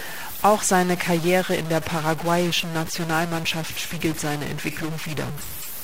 Auch seine Karriere in der paraguayischen Nationalmannschaft spiegelt seine Entwicklung wider.